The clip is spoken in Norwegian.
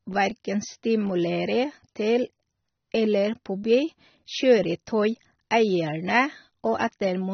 hverken stimulere til eller påby kjøretøyeierne å